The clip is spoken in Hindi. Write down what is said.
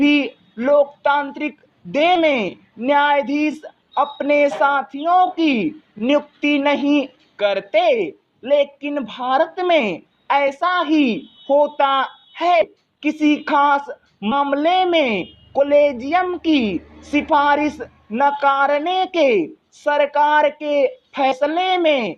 भी लोकतांत्रिक देश में न्यायाधीश अपने साथियों की नियुक्ति नहीं करते लेकिन भारत में ऐसा ही होता है किसी खास मामले में कोलेजियम की सिफारिश नकारने के सरकार के फैसले में